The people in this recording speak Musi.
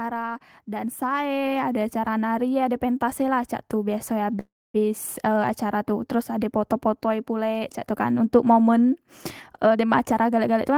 acara dansae ade acara nari ade pentas e lah cak tu biaso e abes e acara tu teros ade poto poto e pulek cak tu kan ontok momen e dem acara galek galek tu